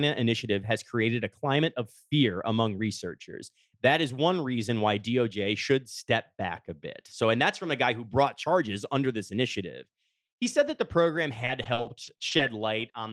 Initiative has created a climate of fear among researchers. That is one reason why DOJ should step back a bit. So, and that's from a guy who brought charges under this initiative. He said that the program had helped shed light on